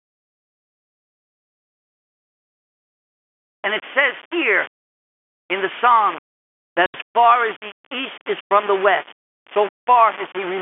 And it says here in the Psalms that as far as the east is from the west, so far has he